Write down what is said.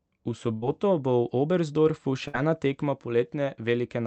V soboto bo v Oberstdorfu še ena tekma poletne velike